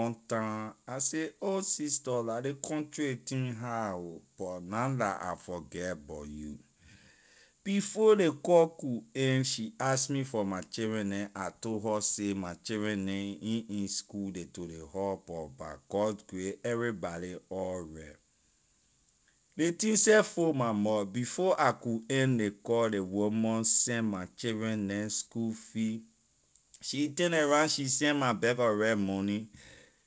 long time I say oh sister la ley country thing hard ho but na la I forget abor you before ley call could end she ask me for my children neh I told her say my children neh ain’t in school ley to ley house but by god grace everybody alright ley thing seh full my mouth before I could end ley call ley woman send my children neh school fee she turn around she send my bag of rice money.